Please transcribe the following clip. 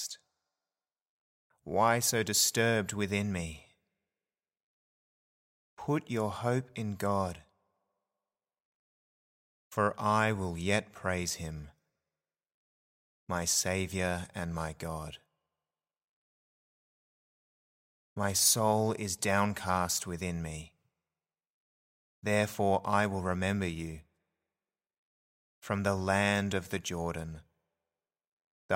Why so disturbed within me? Put your hope in God, for I will yet praise Him, my Saviour and my God. My soul is downcast within me. Therefore I will remember you. From the land of the Jordan,